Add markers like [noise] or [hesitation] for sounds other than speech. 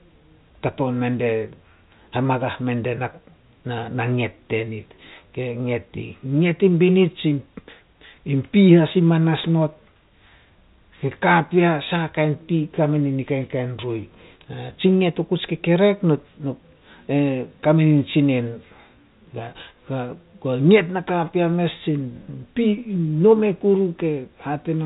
[unintelligible] Hamagah mendia na- na nget tenit ke nget dih. Nget in binit, tsi in pi as i manas not, kapea, saha kain pi, kame nin na kainkain roi. Tsi nget oku tsi kekerek [hesitation] kame na nitsi neen nuh. [hesitation] Nget na kapea mes tsi pi in nome kuru ke hate